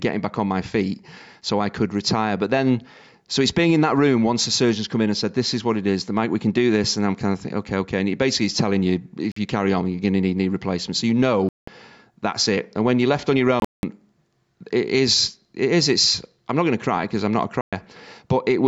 getting back on my feet so I could retire. But then, so it's being in that room once the surgeons come in and said, "This is what it is." The mic, we can do this, and I'm kind of thinking, "Okay, okay." And he basically is telling you if you carry on, you're going to need knee replacement. So you know that's it. And when you're left on your own, it is it is it's. I'm not going to cry because I'm not a crier, but it